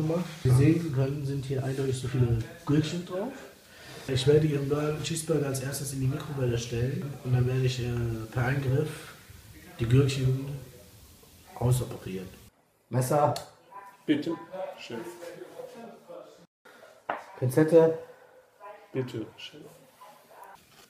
gemacht. Wie Sie sehen können, sind hier eindeutig so viele Gürkchen drauf. Ich werde Ihren Cheeseburger als erstes in die Mikrowelle stellen und dann werde ich äh, per Eingriff die Gürkchen ausoperieren. Messer. Bitte, Chef. Pinzette. Bitte, Chef.